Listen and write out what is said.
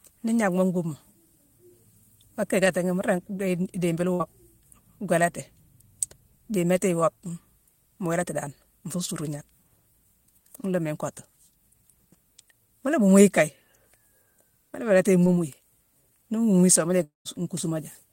Nii gnéckma mbhuumo, mu kiikatighi, mu ringi dhéye idimbile iwobe, gwéélati, di méti iwobma mu wéélati dan, nfuu suuru gnéckma. Ghuna miine nkottu. Mu la mumu yi kaye. Mu la wéélati yi mhumu yi. Ni mu mumu yi song, mu la yick-i-kusu-nkuusumo jaa.